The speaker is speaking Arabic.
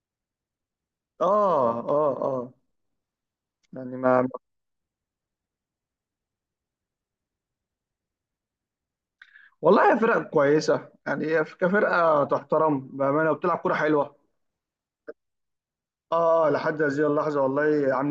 اه اه اه يعني ما والله هي فرق كويسه يعني هي كفرقه تحترم بامانه وبتلعب كوره حلوه اه لحد هذه اللحظه والله عاملين